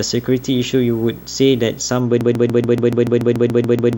security issue you would say that somebody